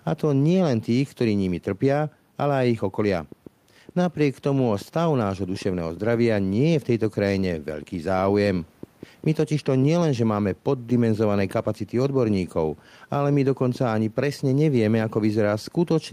a to nie len tých, ktorí nimi trpia, ale aj ich okolia. Napriek tomu o stav nášho duševného zdravia nie je v tejto krajine veľký záujem. My totiž to nielen, že máme poddimenzované kapacity odborníkov, ale my dokonca ani presne nevieme, ako vyzerá skutočný stav